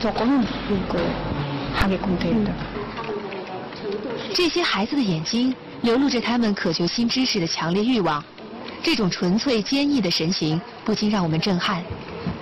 些孩子的眼睛流露着他们渴求新知识的强烈欲望，这种纯粹坚毅的神情不禁让我们震撼。